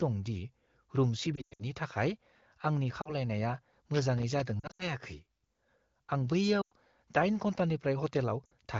दं the room सिबिथायनि थाखाय आंनि खावलायनाया मोजाङै जादों ना जायाखै। आं बैयाव 8 घन्टानिफ्राय हटेलाव